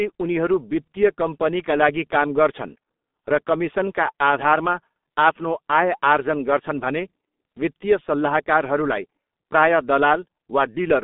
उनीहरू वित्तीय कम्पनीका लागि काम गर्छन् र कमिसनका आधारमा आफ्नो आय आर्जन गर्छन् भने वित्तीय सल्लाहकारहरूलाई प्राय दलाल वा डिलर